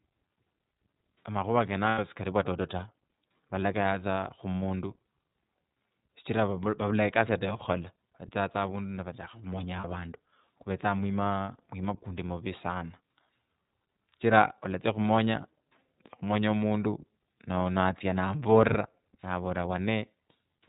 amakhuva keneko sikali vwatoto ta valalakaya tsa khumundu shichira vavu vavila ata ekasi yo okhumonya avandu kuvetsa mwima mwima kundi muvi sana shichira olatsya khumonya khumonya mundu no- no- uno natsya namuvolera novolera wane.